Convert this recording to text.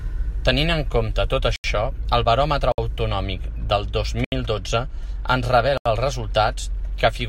Tenint en compte tot això, el baròmetre autonòmic del dos mil dotze ens revela els resultats que